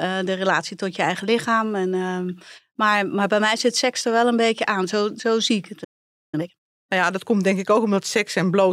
eh, de relatie tot je eigen lichaam. En, ehm, maar, maar bij mij zit seks er wel een beetje aan. Zo, zo zie ik het een beetje. Nou ja, dat komt denk ik ook omdat seks en bloot